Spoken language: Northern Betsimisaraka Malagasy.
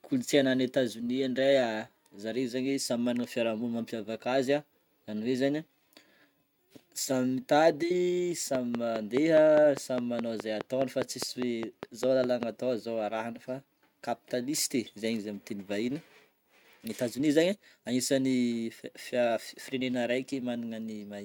kolontsaina any Etazonia ndray, zare zegny samy manana ny fiarahamoniny mampiavaka azy a zany hoe zegny a samy mitady, samy mandeha, samy manao izay ataony fa tsisy hoe zao lalagna atao, zao arahana fa capitaliste e zegny izy amin'ny teny vahiny. Etazonia zany agnisan'ny fi- fia- fi- firenena araiky magnana ny maha